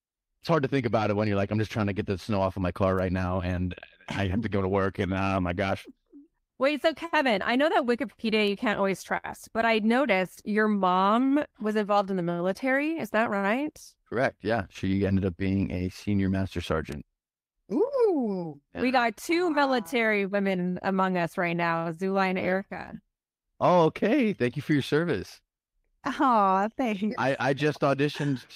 It's hard to think about it when you're like, I'm just trying to get the snow off of my car right now, and I have to go to work, and oh my gosh, Wait, so Kevin, I know that Wikipedia you can't always trust, but I noticed your mom was involved in the military. Is that right? Correct. Yeah. She ended up being a senior master sergeant. Ooh. Yeah. We got two military women among us right now, Zulay and Erica. Oh, okay. Thank you for your service. Oh, thanks. I, I just auditioned